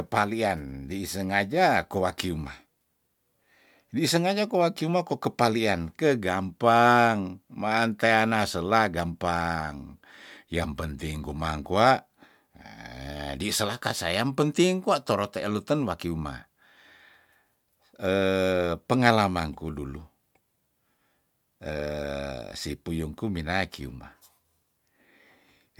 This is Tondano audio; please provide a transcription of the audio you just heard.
kepalian dei sengaja kowa kiuma wi sengaja kowa kiuma koke palian kegampang maanteana sela gampang yang penting kumang kwa di selah ka sa yang penting kwa torote luten waki umah pengalamangku dulu sipuyungku minae kiumah